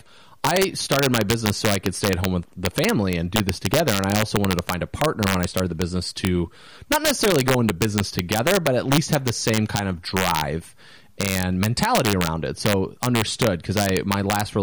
I started my business so I could stay at home with the family and do this together. And I also wanted to find a partner when I started the business to not necessarily go into business together, but at least have the same kind of drive and mentality around it. So understood because I my last